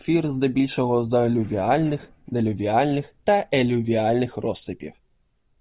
сапфіри здебільшого з алювіальних, делювіальних та елювіальних розсипів